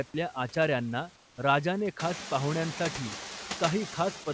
आचार्यांना राजाने खास पाहुण्यांसाठी काही खास